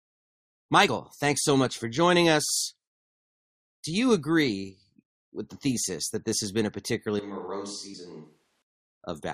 Michael, thanks so much for joining us. Do you agree with the thesis that this has been a particularly morose season of